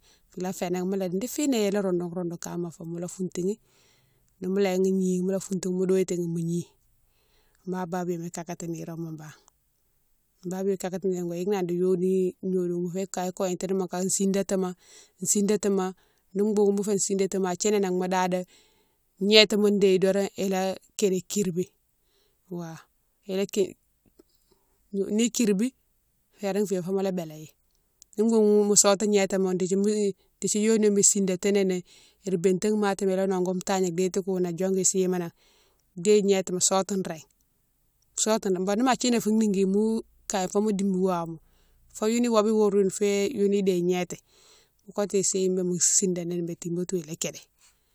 la fénan mola di finan ila roundou, roundou kama fé mola fountoughi nimo léni gnighi mola fountoughi mo douiltouni mo gni, bane babiyoma ikakati niroma bane, go yike nani di yoni gnodioune mfé kaye kouyatini mo kane sidatima, sidatima ni boughoune mofé sidatima ma thini nan mo dadé, gnétima déye doron ila kidi kirbi wa, ila kibi. Ni kirbi féran fiyé fo mola béléghi, ni boughoune mo sotou gnétima dékdi mo, dékdi yoni yoma sidatini ni, bintéghi matima ila nogoutou tagna déti kounan diongou isima nan, déye gnétima sotou ring, sotouni bon nima thini fou nikighi mo kaye fo mo dibi wama fou younou wobe iwourou ghoune fé younou déye gnété mo kotou isi youne mo sidéni tibatou ila kidi,